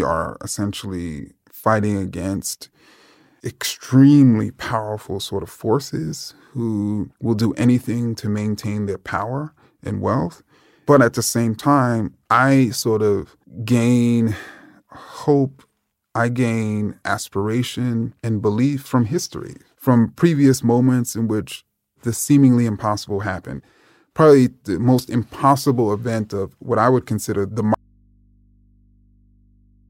are essentially fighting against extremely powerful sort of forces who will do anything to maintain their power and wealth. But at the same time, I sort of gain hope, I gain aspiration and belief from history, from previous moments in which the seemingly impossible happened probably the most impossible event of what I would consider the modern